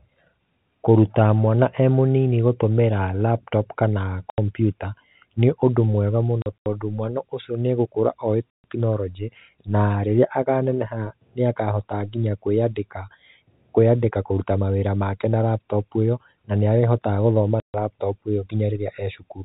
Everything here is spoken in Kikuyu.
Kũruta mwana e mũnini kũtũmĩra laptop kana kompiuta nĩ ũndũ mwega mũno tondũ mwana ũcio nĩegũkũra owĩ tekinoronjĩ na rĩrĩa akaneneha nĩ akahota nginya kwĩyandĩka kũruta mawĩra make na laptop ĩyo na nĩ arĩhotaga gũthoma laptop ĩyo ngĩnya rĩrĩa e cukuru.